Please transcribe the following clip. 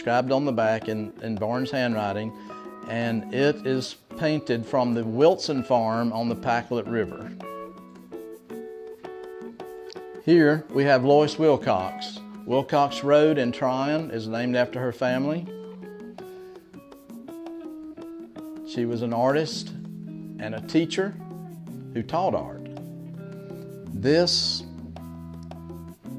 described on the back in, in Barnes' handwriting. And it is painted from the Wilson farm on the Pacolet River. Here we have Lois Wilcox. Wilcox Road in Tryon is named after her family. She was an artist and a teacher who taught art. This